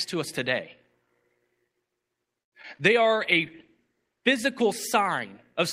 to us today. They are a physical sign of